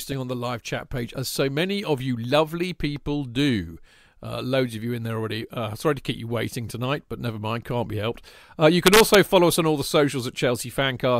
on the live chat page, as so many of you lovely people do. Uh, loads of you in there already. Uh, sorry to keep you waiting tonight, but never mind, can't be helped. Uh, you can also follow us on all the socials at Chelsea Fancast